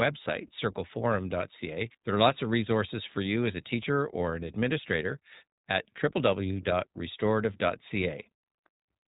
website, circleforum.ca. There are lots of resources for you as a teacher or an administrator at www.restorative.ca.